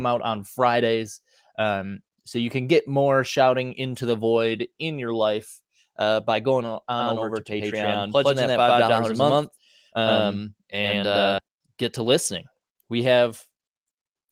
out on Fridays. Um, so you can get more shouting into the void in your life uh, by going on over to Patreon, pledging that five dollars a month, um, and uh, get to listening. We have,